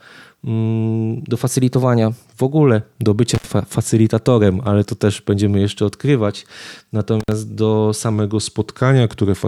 mm, do facylitowania, w ogóle do bycia fa facylitatorem, ale to też będziemy jeszcze odkrywać. Natomiast do samego spotkania, które